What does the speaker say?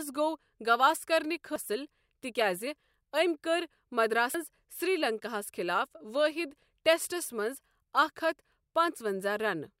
گۄٚو گواسکرنہِ خٲطرٕ اصل، تِکیٛازِ أمۍ کٔر مدراسس منٛز سری لنکاہَس خلاف وٲحِد ٹیسٹس منٛز اکھ ہتھ پانزونزَہ رنہٕ۔